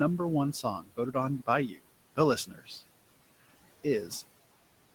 number one song voted on by you, the listeners, is